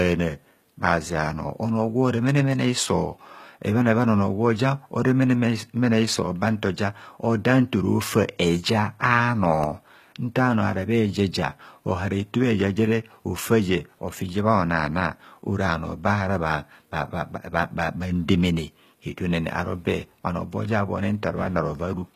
bhana bhaze abhanor. onor gworemene mene hiso oba ntoja oda ntoro afa heja anor ohara hito bha ejajere ofa je ofije bha honana orabhanor bahara bham demene hitunene arobe, bhanor bahara bhan demene hi tunene